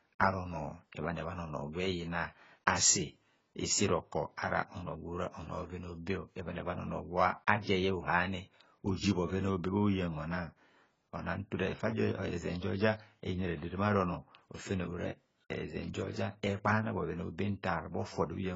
ebhan abhan onor gwe yina asi ese rokor ara ono gwora onor bhoven a'obe ebhan a'bhan onor gwaje yen ohaghni oji bhoven'obe bhunyang onan ntor ra efa joja, ezenjo ja eyina radadama ara onor ofene ora ezen ja oja ekpana bhoven a'obe nta bhofere bhauyan